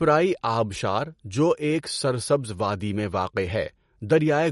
چپرائی آبشار، جو ایک سرسبز وادی میں واقع ہے، دریائے